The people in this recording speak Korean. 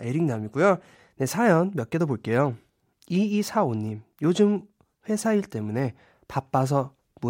에릭남이고요. 네, 사연 몇 개 더 볼게요. 2245님, 요즘 회사 일 때문에 바빠서